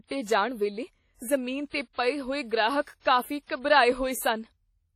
ਲੁੱਟੇ ਜਾਣ ਵੇਲੇ ਜ਼ਮੀਨ 'ਤੇ ਪਏ ਹੋਏ ਗ੍ਰਾਹਕ ਕਾਫ਼ੀ ਘਬਰਾਏ ਹੋਏ ਸਨ।